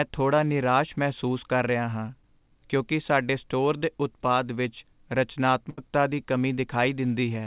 ਥੋੜ੍ਹਾ ਨਿਰਾਸ਼ ਮਹਿਸੂਸ ਕਰ ਰਿਹਾ ਹਾਂ ਕਿਉਂਕਿ ਸਾਡੇ ਸਟੋਰ ਦੇ ਉਤਪਾਦ ਵਿੱਚ ਰਚਨਾਤਮਕਤਾ ਦੀ ਕਮੀ ਦਿਖਾਈ ਦਿੰਦੀ